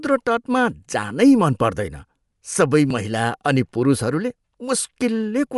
तटमा जानै मन पर्दैन। सबै महिला अनि पुरुषहरूले मुस्किलले